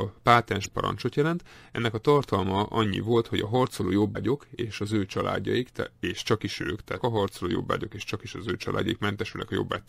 pátens parancsot jelent, ennek a tartalma annyi volt, hogy a harcoló jobbágyok és az ő családjaik, és csak is ők, tehát a harcoló jobbágyok és csak is az ő családjaik mentesülnek a jobbágyterrek